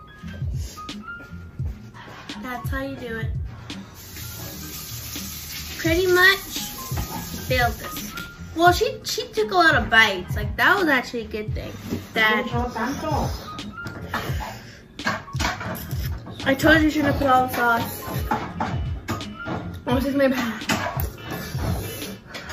That's how you do it. Pretty much failed this. Well, she she took a lot of bites. Like that was actually a good thing. That. I told you shouldn't put all the sauce. Oh, this is my bad.